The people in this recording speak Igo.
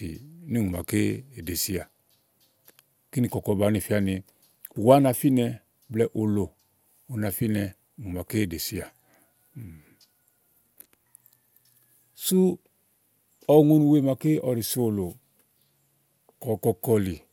ùŋò màa ɖèe sià. Kini kɔkɔ bàni fìani ùwà na fìnɛ blɛ́ɛ òlo nafinɛ uŋò màa ɖèe sià. Sù ɔwɛ ùŋonì wèe màa ɖèe si òlò kɔ kɔkɔli